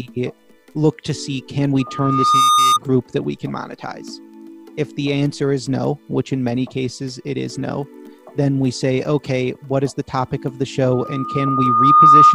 look to see can we turn this into a group that we can monetize if the answer is no, which in many cases it is no, then we say, okay, what is the topic of the show? And can we reposition